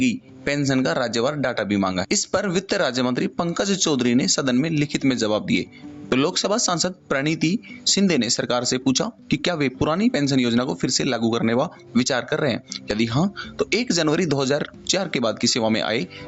गई पेंशन का राज्यवार डाटा भी मांगा इस पर वित्त राज्य मंत्री पंकज चौधरी ने सदन में लिखित में जवाब दिए तो लोकसभा सांसद प्रणीति सिंधे ने सरकार से पूछा कि क्या वे पुरानी पेंशन योजना को फिर से लागू करने व विचार कर रहे हैं यदि हाँ तो 1 जनवरी 2004 के बाद की सेवा में आए